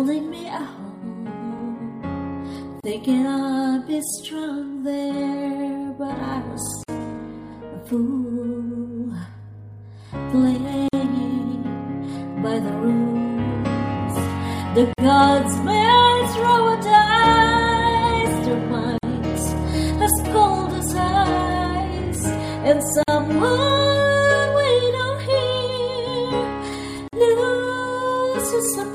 building me a home, thinking I'd be strong there, but I was a fool, playing by the rules. The gods may throw a dice, their minds as cold as ice, and someone we don't hear loses